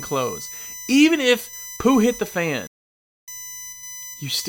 close. Even if poo hit the fan, you still